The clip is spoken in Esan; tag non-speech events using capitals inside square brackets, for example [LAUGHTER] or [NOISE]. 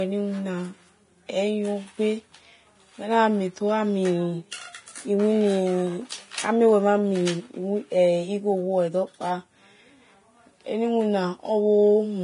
ni wina ei gho gbe [HESITATION] wel na ghu mel-to amie lwinee [HESITATION] ami wel mhan mi igho buwe edo-kpa eniwina owo